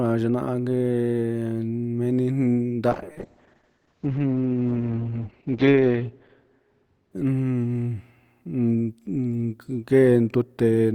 yanke'e meni nda'a hé ujun ngue ujun ngue nrute